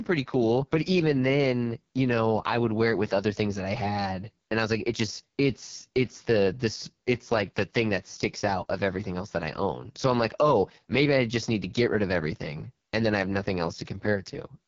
pretty cool. But even then, you know, I would wear it with other things that I had. And I was like, it just, it's, it's the, this, it's like the thing that sticks out of everything else that I own. So I'm like, oh, maybe I just need to get rid of everything and then I have nothing else to compare it to.